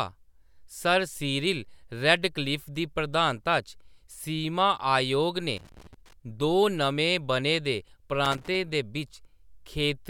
sir Cyril Radcliffe दी प्रधानता च सीमा आयोग ने दो नमें बने दे प्रांतें दे बिच्च खेतरी